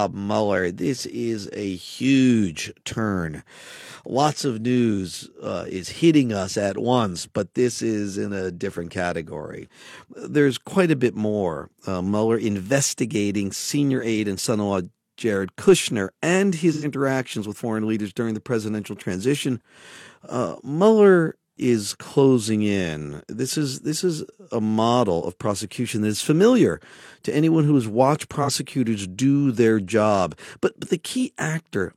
Mueller. This is a huge turn. Lots of news uh, is hitting us at once, but this is in a different category. There's quite a bit more. Uh, Mueller investigating senior aide and son in law Jared Kushner and his interactions with foreign leaders during the presidential transition. Uh, Mueller is closing in. This is this is a model of prosecution that is familiar to anyone who has watched prosecutors do their job. But but the key actor,